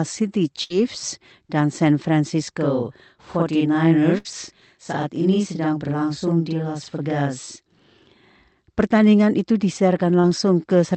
City Chiefs dan San Francisco 49ers saat ini sedang berlangsung di Las Vegas. Pertandingan itu disiarkan langsung ke